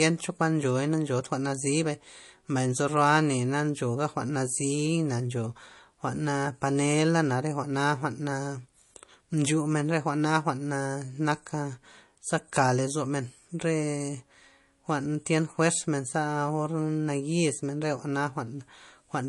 ngencho kuan nchoy na nchod jwa'n nazi'bey, mbay nzo ro'a ne na nchoga jwa'n nazii' na ncho jwa'n na panela'na re jwa'na jwa'n na nchumen re jwa'na jwa'n na- nak za ka lozomen re jwa'n tyen fuerz men za or nayismen re jwa'na